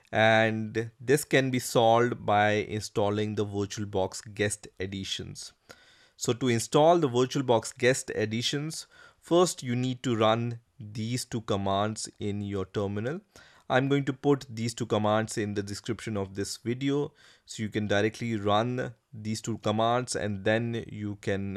And this can be solved by installing the VirtualBox guest additions. So to install the VirtualBox guest additions, first you need to run these two commands in your terminal I'm going to put these two commands in the description of this video. So you can directly run these two commands and then you can